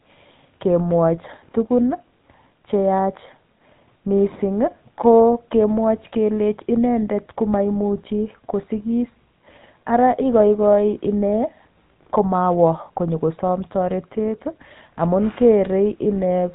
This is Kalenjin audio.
kemwoch tukun cheyach mising ko kemwoch kelech inendet komaimuchi kosikis ara ikoikoi ine komawa konyokosom toretet amun kerei ine